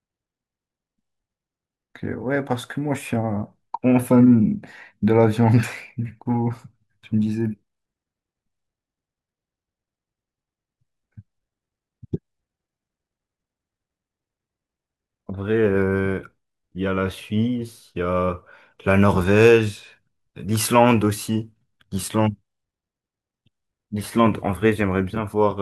que- ouais, parce que moi, je suis un grand fan de la viande. Du coup, tu me disais, En vrai, euh, il y a la Suisse, il y a la Norvège, l'Islande aussi. L'Islande, l'Islande, en vrai, j'aimerais bien voir.